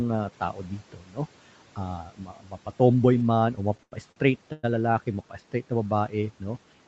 uh, tao dito, no? Uh, mapatomboy man o mapa-straight na lalaki, mapa-straight na babae, no?